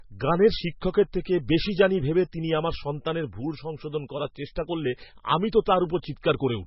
গানের শিক্ষকের থেকে বেশি জানি ভেবে তিনি আমার সন্তানের ভুল সংশোধন করার চেষ্টা করলে আমি তো তাঁর ওপর চিৎকার করে